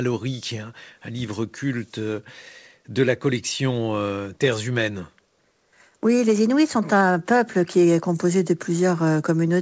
Mallory, qui un, livre culte euh, de la collection euh, Terres humaines. Oui, les Inuits sont un peuple qui est composé de plusieurs euh, communautés,